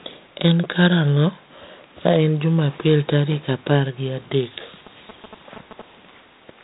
En karang'o ma en jumapil tarik apar gi adek